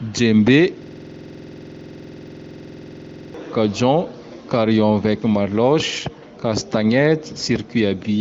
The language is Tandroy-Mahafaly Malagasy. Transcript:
Djembe, kajon, karion avec maloche, castagnette, circuit abile.